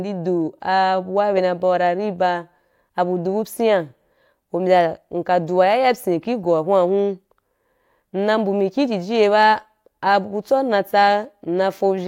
nde du bua be na bau dan iriba abu dubu pyi ki go wa hun’a hu, nna mbu mikhi ijiji ye ba abutson nnatsa nna fovya